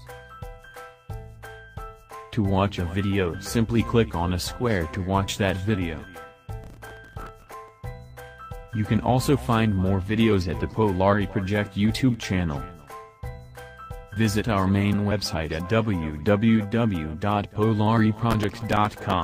To watch a video simply click on a square to watch that video. You can also find more videos at the Polari Project YouTube channel. Visit our main website at www.polariproject.com.